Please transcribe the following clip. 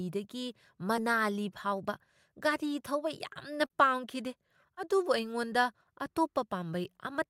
ꯗꯤꯜꯂꯤꯗꯒꯤ ꯃꯅꯥꯂꯤ ꯐꯥꯎꯕ ꯒꯥꯔꯤ ꯊꯧꯕ ꯌꯥꯝꯅ ꯄꯥꯝꯈꯤꯗꯦ, ꯑꯗꯨꯕꯨ ꯑꯩꯉꯣꯟꯗ ꯑꯇꯣꯞꯄ ꯄꯥꯝꯕꯩ ꯑꯃꯠꯇ